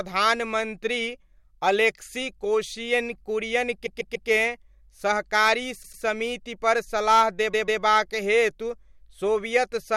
प्रधानमन्त्री Alexei Kosygin कुरियनकेँ सहकारी समितिपर सलाह देबाक हेतु सोवियत